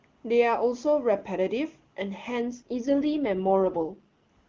they are also repetitive and hence easily memorable